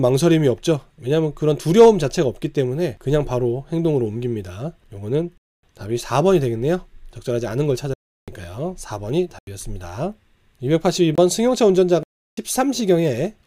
망설임이 없죠 왜냐하면 그런 두려움 자체가 없기 때문에 그냥 바로 행동으로 옮깁니다 요거는 답이 4번이 되겠네요 적절하지 않은 걸 찾으라고 했으니까요 4번이 답이었습니다 282번 승용차 운전자가 13시경에